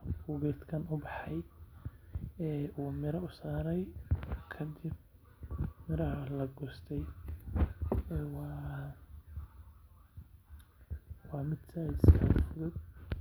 Geedkan ubaxay uu mira usaaray kadib lagooste waa mid sait iyo sait ufudud oo